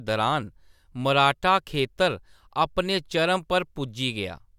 दरान, मराठा खेतर अपने चरम पर पुज्जी गेआ।